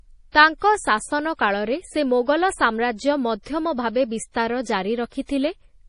ତାଙ୍କ ଶାସନକାଳରେ ସେ ମୋଗଲ ସାମ୍ରାଜ୍ୟ ମଧ୍ୟମ ଭାବେ ବିସ୍ତାର ଜାରି ରଖିଥିଲେ